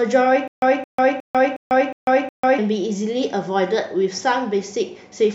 majority can be easily avoided with some basic safety